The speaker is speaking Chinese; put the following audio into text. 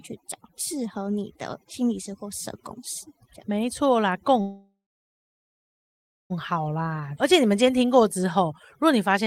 去找适合你的心理师或社工师。没错啦，共好啦！而且你们今天听过之后，如果你发现